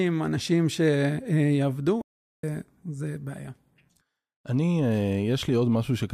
אנשים שיעבדו, אה, זה בעיה. אני, יש לי עוד משהו שככה